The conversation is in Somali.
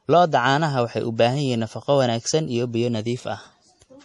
Lo'da caanaha waxay u baahan yihiin nafaqo wanaagsan iyo biyo nadiif ah.